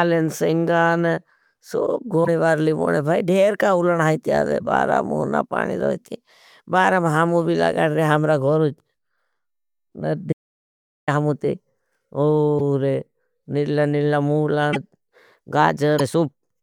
वालेन सेंगान, सूप, गोनी, वारली, बोने, भाई, धेर का उलन हाई त्यार रे, बारा मूर ना पाणी रोईती, बारा महामू भी लगाड रे, हामरा घोरूज, हामू ते, ओरे, निल्ला, निल्ला, मूर, लानद, गाजर ने सूप।